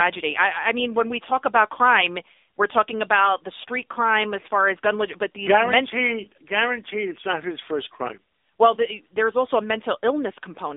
tragedy. I, I, mean, when we talk about crime, we're talking about the street crime as far as gun, but these guaranteed, men- guaranteed, it's not his first crime. Well, the, there's also a mental illness component